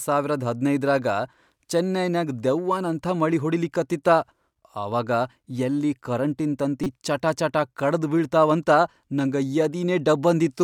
ಸಾವಿರದ್ ಹದಿನೈದರಾಗ ಚೆನ್ನೈನ್ಯಾಗ್ ದೆವ್ವನಂಥಾ ಮಳಿ ಹೊಡಿಲಿಕತ್ತಿತಾ, ಅವಾಗ ಯಲ್ಲಿ ಕರೆಂಟಿನ್ ತಂತಿ ಚಟಾಚಟಾ ಕಡದ್ ಬೀಳ್ತಾವಂತ ನಂಗ ಯದಿನೇ ಡಬ್ ಅನ್ದಿತ್ತು.